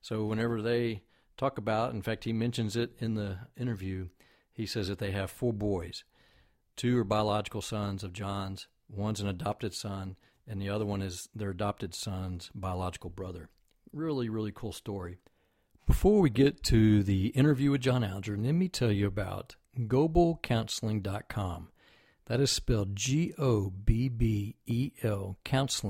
So whenever they talk about, in fact, he mentions it in the interview, he says that they have four boys. Two are biological sons of John's, one's an adopted son, and the other one is their adopted son's biological brother. Really, really cool story. Before we get to the interview with John Alger, let me tell you about GobbelCounseling.com. That is spelled G O B B E L